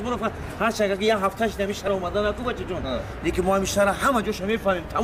برو هر چقدر یه هفتهش نمی شهر اومدن تو بچه جون دیگه ما هم شهر همه جوش میفهمیم